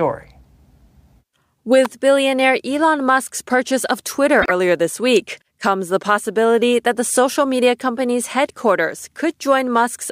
story. With billionaire Elon Musk's purchase of Twitter earlier this week, comes the possibility that the social media company's headquarters could join Musk's